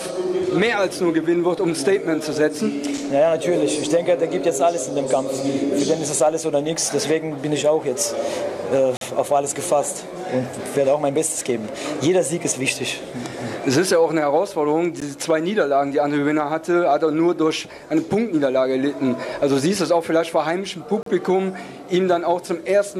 mehr als nur gewinnen wird, um ein Statement zu setzen? Ja, ja, natürlich. Ich denke, der gibt jetzt alles in dem Kampf. Für den ist das alles oder nichts. Deswegen bin ich auch jetzt äh, auf alles gefasst und werde auch mein Bestes geben. Jeder Sieg ist wichtig. Es ist ja auch eine Herausforderung, diese zwei Niederlagen, die André Winner hatte, hat er nur durch eine Punktniederlage erlitten. Also siehst du es auch vielleicht vor heimischem Publikum, ihn dann auch zum ersten